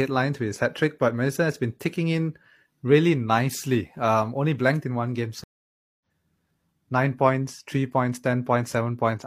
headlines with his hat trick, but Maddison has been ticking in really nicely. Um, only blanked in one game so Nine points, three points, ten points, seven points.